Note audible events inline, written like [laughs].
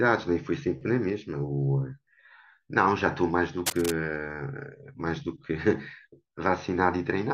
nem foi sempre na mesma. O, eh, não, já estou mais do que, eh, mais do que [laughs] vacinado e treinado.